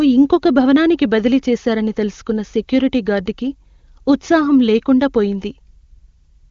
ఇంకొక భవనానికి బదిలీ చేశారని తెలుసుకున్న సెక్యూరిటీ గార్డుకి ఉత్సాహం లేకుండా పోయింది.